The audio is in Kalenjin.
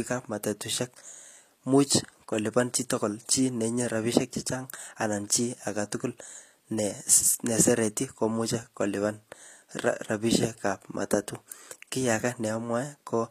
biikab matatushek. Imuch kolipan chitugul chi netinye rabishek chechang anan chi age tugul ne, ne sereti komuche kolipan rabishekab matatu. Kiy age ne amwae, ko